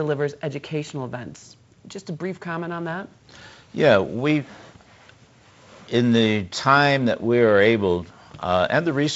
delivers educational events. Just a brief comment on that. Yeah, we in the time that we are able uh, and the